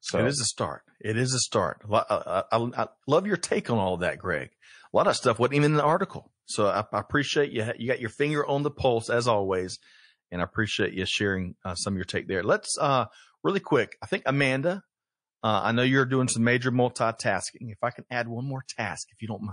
So it is a start. It is a start. I, I, I love your take on all of that, Greg. A lot of stuff wasn't even in the article. So I, I appreciate you. You got your finger on the pulse as always, and I appreciate you sharing uh, some of your take there. Let's uh, really quick. I think Amanda uh, I know you're doing some major multitasking. If I can add one more task, if you don't mind,